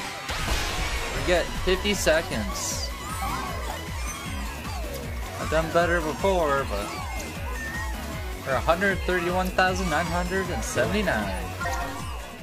We get 50 seconds. I've done better before, but for 131,979.